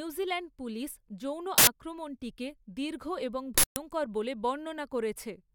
New Zealand police যৌন আক্রমণটিকে 'দীর্ঘ এবং ভয়ঙ্কর' বলে বর্ণনা করেছে।